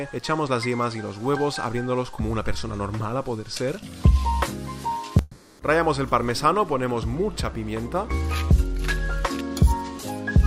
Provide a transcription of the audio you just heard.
echamos las yemas y los huevos, abriéndolos como una persona normal a poder ser. Rayamos el parmesano, ponemos mucha pimienta.